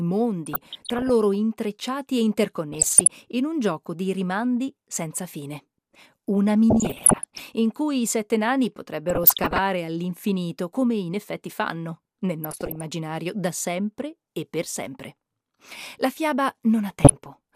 mondi, tra loro intrecciati e interconnessi, in un gioco di rimandi senza fine. Una miniera, in cui i sette nani potrebbero scavare all'infinito, come in effetti fanno, nel nostro immaginario, da sempre e per sempre. La fiaba non ha tempo,